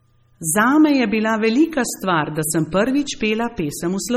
Zame je bila velika stvar, da sem prvič pela pesem v